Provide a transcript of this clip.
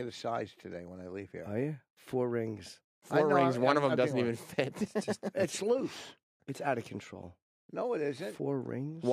get a size today when I leave here. Are you four rings? Four know, rings. I, one I, of them I, doesn't even fit. It's, just, it's loose. It's out of control. No, it isn't. Four rings.